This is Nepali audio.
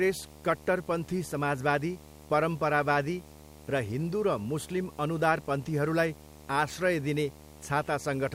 कट्टरपन्थी समाजवादी, परम्परावादी र हिन्दु र मुस्लिम अनुदारपन्थीहरूलाई आश्रय दिने छाता सङ्गठन